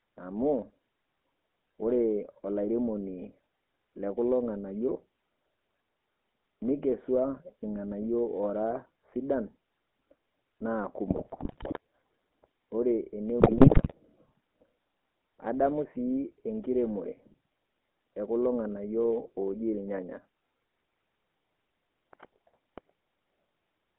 amu ore olairemoni lekulo ng'anayio neikesua ilng'anayio oora sidan naa kumok. Ore eneuni adamu sii enkiremore e kulo ng'anayio ooji ilnyanya.